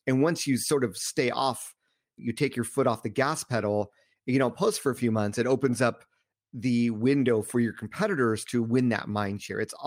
and once you sort of stay off you take your foot off the gas pedal you know post for a few months it opens up the window for your competitors to win that mind share. It's